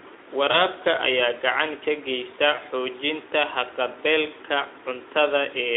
Waraabka ayaa gacan ka geysta xoojinta haqab-beelka cuntada ee